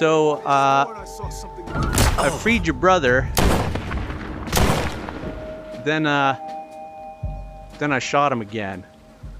So, uh, I freed your brother. Then, uh, then I shot him again.